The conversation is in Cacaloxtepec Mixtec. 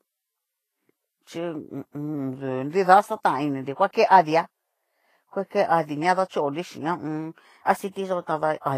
chí ho o on. xhi odu nrida xatán ini va ke adia, ngua ke adi ña dachonri xhín ho o on. acitiyó tada